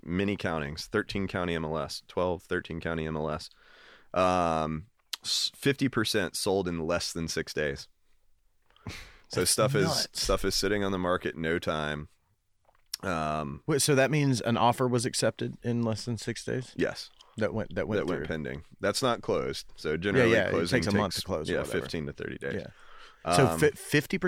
many countings, thirteen county MLS, 12, 13 county MLS. Um, fifty percent sold in less than six days. So That's stuff nuts. is stuff is sitting on the market no time. Um, Wait, so that means an offer was accepted in less than six days. Yes that went that went that through. went pending. That's not closed. So generally, yeah, yeah. it takes a takes, month to close. Yeah, fifteen to thirty days. Yeah. so um, fifty